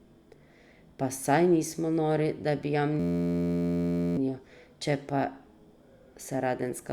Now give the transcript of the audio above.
Pa saj nismo nori, da bi jamnico Slovenijo, če pa se radenska